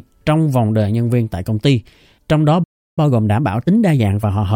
trong vòng đời nhân viên tại công ty, trong đó bao gồm đảm bảo tính đa dạng và hòa